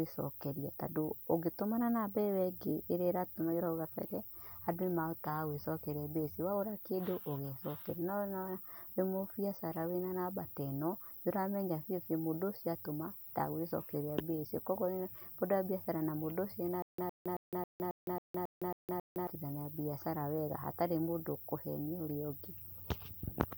gwĩcokeria tondũ ũngĩtuma na namba ĩyó ĩngĩ ĩrĩa ĩratumagĩrwo hau kabere, andũ nĩmarahotaga gwĩcokeria mbia icio, wagũra kĩndũ ũgecokeria. No ona wĩ mũbiacara wĩna namba ta ĩno, nĩũramenya biu biu mũndũ ũcio atũma, ndegwicokeria mbia icio. Kũoguo wĩna mbiacara na mũndũ ucio ena kũrutithania biacara wega hatarĩ mũndũ ũkũhenia ũrĩa ũngĩ.